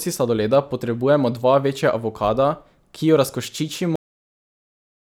sladoleda potrebujemo dva večja avokada, ki ju razkoščičimo